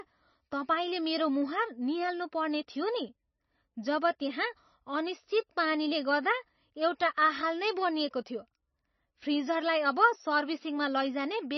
तपाईँले मेरो मुहार नियाल्नु पर्नेथियो नि, जब त्यहाँ अनिश्चित पानीले गर्दा एउटा आहाल नै बनिएको थियो। फ्रिजरलाई अब सर्भिसिङमा लैजाने